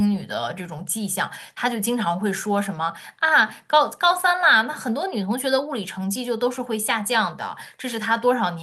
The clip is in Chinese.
女的这种迹象。他就经常会说什么啊，高高三啦，那很多女同学的物理成绩就都是会下降的，这是他多少年